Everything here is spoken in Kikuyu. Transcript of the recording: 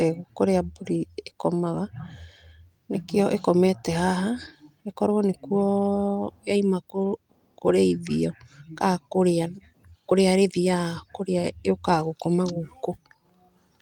kũrĩa mburi ikomaga nĩkĩo ĩkomete haha, okorwo nĩ kuo yauma kũrĩithio kaa kũrĩa, kũrĩa ĩthiyaga kũrĩa yũkaga gũkoma gũkũ.